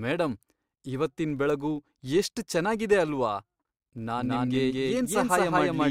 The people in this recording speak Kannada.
ಮೇಡಮ್, ಇವತ್ತಿನ್ ಬೆಳಗು ಎಷ್ಟ್ ಚೆನ್ನಾಗಿದೆ ಅಲ್ವಾ? ನಾನ್ ನಿಮ್ಗೆ ಏನ್ ಸಹಾಯ ಮಾಡ್ಲಿ?